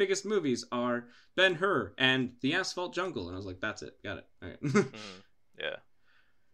biggest movies are Ben Hur and The Asphalt Jungle. And I was like, that's it, got it. mm, yeah,